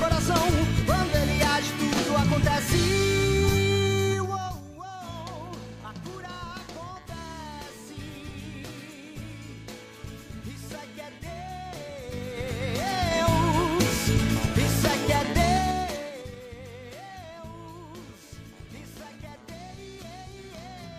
coração.